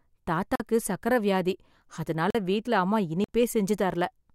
தாத்தாக்கு சக்கரை வியாதி, அதனால வீட்ல அம்மா இனிப்பே செஞ்சு தரல.